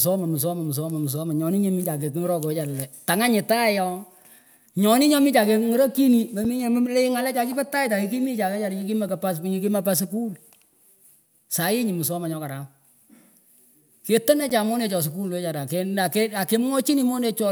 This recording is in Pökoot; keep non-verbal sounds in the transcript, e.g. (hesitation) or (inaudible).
msomoh msomoh msomoh msomoh nyonih nyih michah kengorokoh wechara lan tangunyih tagh ooh nyonoh nyemichah kengorokon wechar lan tanganyih tagh ooh nyonoh nyin michah kengorokon wechara chih meminyeh memlaheh ngalechah kipah tagh takihmichah wechara chih kimakah pat (unintelligible) pa skull sahiinyuh msomo nyokaram ketandachi monechoh skull wecharah ake (hesitation) akemwochinih monechoh